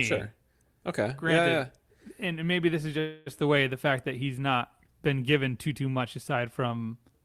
Sure. Okay. Granted, yeah, yeah. and maybe this is just the way the fact that he's not been given too too much aside from